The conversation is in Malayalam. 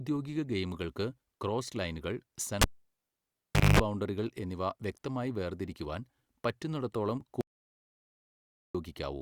അനൗദ്യോഗിക ഗെയിമുകൾക്ക്, ക്രോസ് ലൈനുകൾ, സെൻട്രൽ ബൗണ്ടറികൾ എന്നിവ വ്യക്തമായി വേർതിരിക്കുവാൻ പറ്റുന്നിടത്തോളം ഉപയോഗിക്കാവൂ.